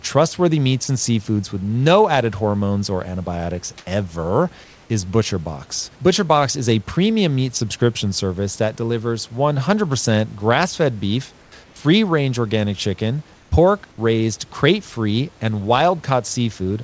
trustworthy meats and seafoods with no added hormones or antibiotics ever is ButcherBox. ButcherBox is a premium meat subscription service that delivers 100% grass fed beef, free range organic chicken, pork raised crate free, and wild caught seafood